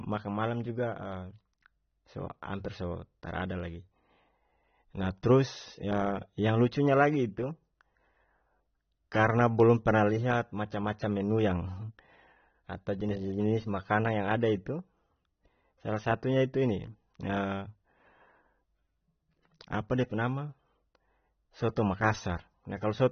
ma-makang malam juga so amper so tarada lagi nah trus yah yang lucunya lagi itu karena bolom pernah lihat macam macam menu yang atau jenis jenis makanang yang ada itu salah satunya itu ini apa de pe nama soto makassar nah kalu soto